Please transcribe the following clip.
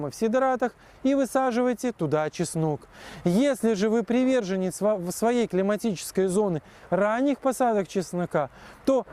в сидоратах и высаживайте туда чеснок. Если же вы приверженец в своей климатической зоны ранних посадок чеснока, то